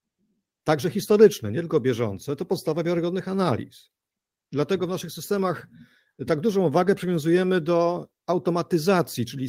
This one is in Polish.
także historyczne, nie tylko bieżące, to podstawa wiarygodnych analiz. Dlatego w naszych systemach tak dużą wagę przywiązujemy do automatyzacji, czyli